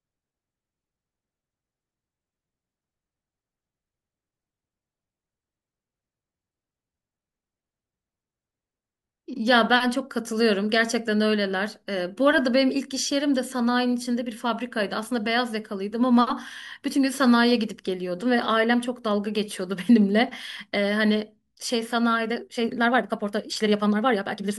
Ya ben çok katılıyorum. Gerçekten öyleler. Ee, bu arada benim ilk iş yerim de sanayinin içinde bir fabrikaydı. Aslında beyaz yakalıydım ama bütün gün sanayiye gidip geliyordum ve ailem çok dalga geçiyordu benimle. Ee, hani şey sanayide şeyler var ya bu kaporta işleri yapanlar var ya belki bilirsin